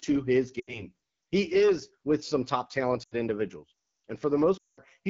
to his game. He is with some top talented individuals. And for the most